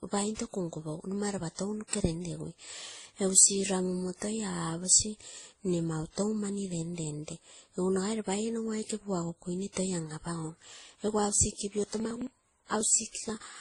mau tou mani lenlenle egu hausikiga